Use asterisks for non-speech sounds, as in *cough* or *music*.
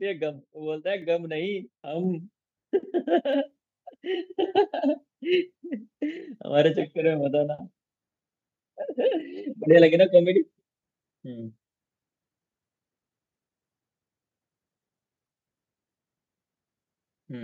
है गम वो बोलता है गम नहीं हम *laughs* हमारे चक्कर में मत आना *laughs* बढ़िया लगी ना कॉमेडी हम्म हम्म